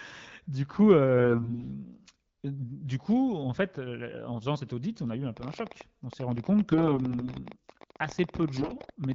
Du coup, du coup, en fait, en faisant cet audit, on a eu un peu un choc. On s'est rendu compte que assez peu de gens mettaient